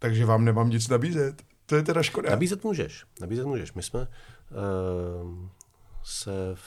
Takže vám nemám nic nabízet. To je teda škoda. Nabízet můžeš. Nabízet můžeš. My jsme um, se v